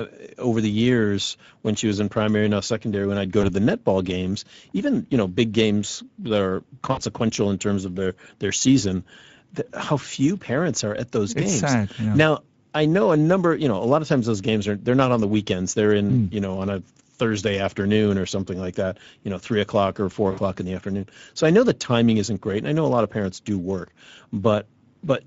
over the years, when she was in primary now secondary, when I'd go the netball games, even you know big games that are consequential in terms of their their season, the, how few parents are at those games. Sad, yeah. Now. I know a number, you know, a lot of times those games are they're not on the weekends. They're in, mm. you know, on a Thursday afternoon or something like that, you know, three o'clock or four o'clock in the afternoon. So I know the timing isn't great, and I know a lot of parents do work, but but